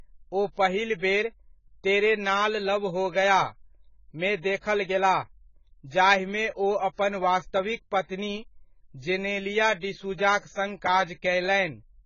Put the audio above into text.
ओ पहिल बेर 'तेरे नाल लव हो गया' मे देखल गेलाह, जाहिमे ओ अपन वास्तविक पत्नी जेनेलिया डिसूजाक सङ्ग काज कयलनि।